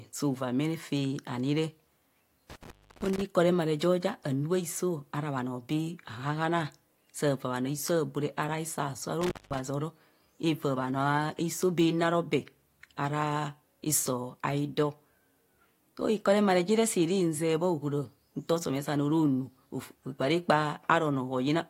soo mene faa anire ikoo remare jo ja anu bhaiso ara bhanoo bee ahaahanaa saa vaa bhanoo aisoo abhoo re isoo aasuu ara avaa bhe noo aisoo bha nu aro bee araiso aidoo soo ikoo remare ji re siirin zee bhaohora nta osomesane oro